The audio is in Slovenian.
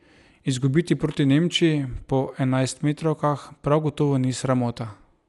Izgubiti proti Nemčiji po enajstmetrovkah prav gotovo ni sramota.